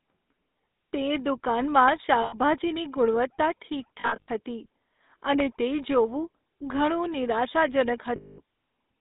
તે દુકાનમાં શાકભાજીની ગુણવત્તા ઠીકઠાક હતી અને તે જોવું ઘણું નિરાશાજનક